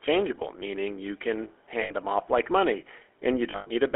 exchangeable, meaning you can hand them off like money and you don't need a